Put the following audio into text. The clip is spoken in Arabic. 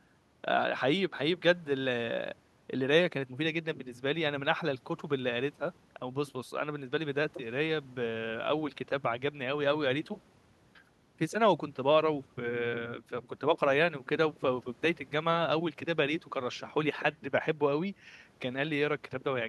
آه، حقيقي حقيقي بجد ال- القرايه كانت مفيده جدا بالنسبه لي انا من احلى الكتب اللي قريتها او بص بص انا بالنسبه لي بدات قرايه باول كتاب عجبني قوي قوي قريته في سنه وكنت بقرا وفي في- كنت بقرا يعني وكده وف- وفي بدايه الجامعه اول كتاب قريته كان رشحه لي حد بحبه قوي كان قال لي اقرا الكتاب ده